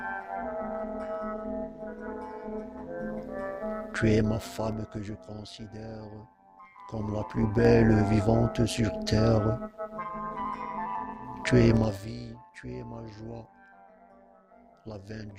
Tu es ma femme que je considère comme la plus belle vivante sur terre. Tu es ma vie, tu es ma joie, la veine